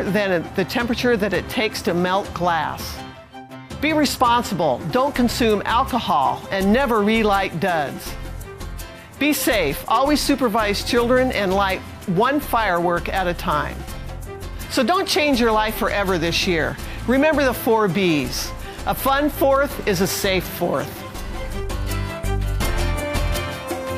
than the temperature that it takes to melt glass. Be responsible. Don't consume alcohol and never relight duds. Be safe. Always supervise children and light one firework at a time. So don't change your life forever this year. Remember the four B's. A fun fourth is a safe fourth.